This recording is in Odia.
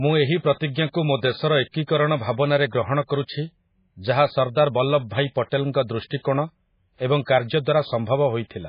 ମୁଁ ଏହି ପ୍ରତିଜ୍ଞାକୁ ମୋ ଦେଶର ଏକୀକରଣ ଭାବନାରେ ଗ୍ରହଣ କରୁଛି ଯାହା ସର୍ଦ୍ଦାର ବଲ୍ଲଭଭାଇ ପଟେଲଙ୍କ ଦୃଷ୍ଟିକୋଣ ଏବଂ କାର୍ଯ୍ୟ ଦ୍ୱାରା ସମ୍ଭବ ହୋଇଥିଲା ।